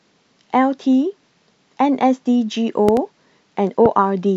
L T N S D G O and O R D